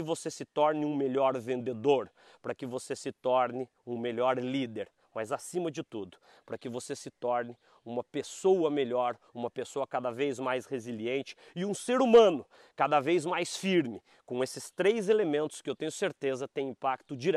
você se torne um melhor vendedor, para que você se torne um melhor líder, mas acima de tudo, para que você se torne uma pessoa melhor, uma pessoa cada vez mais resiliente e um ser humano cada vez mais firme, com esses três elementos que eu tenho certeza têm impacto